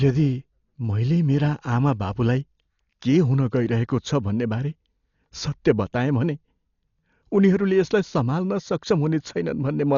यदि मैले मेरा आमाबाबुलाई के हुनगइरहेको छ भन्ने बारे सत्य बताएँ भने, उनीहरूले यसलाई सम्हाल्न सक्षम हुने छैनन् भन्ने